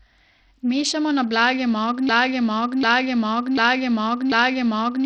Mešamo na blagem ognju